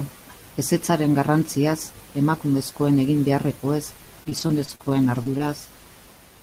ezetzaren garrantziaz, emakumezkoen egin beharrekoez, gizonezkoen arduraz...